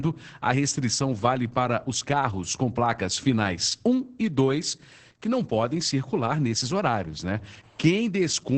a restrição vale para os carros com placas finais 1 e 2 que não podem circular nesses horários, né? Quem descumpre